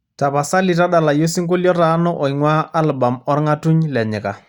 tapasali tadalayu osingolio otaana oing'uaa albam orng'atun le nyika